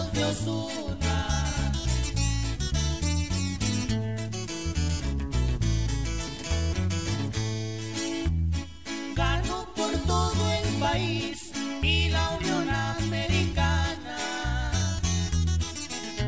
de Osuna. Ganó por todo el país y la Unión Americana.